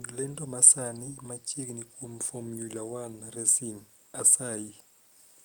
lendo masani machiengni kuom formula one racing asayi